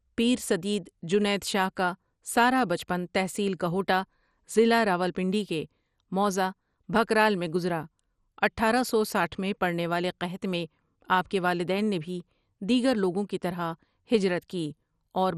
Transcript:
پیر سدید جنید شاہ ۃؒ کا سارا بچپن تحصیل کہوٹہ ضلع راولپنڈی کے موضع بھکرال میں گزارا اٹھارہ سو سٹھ میں پڑنے والے قحط میں آپ کے والدین نے بھی دیگر لوگوں کی طرح ہجرت کی اور